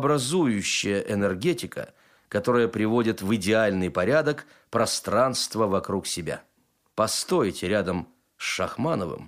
системообразующая энергетика, которая приводит в идеальный порядок пространство вокруг себя. Постойте рядом с Шахмановым,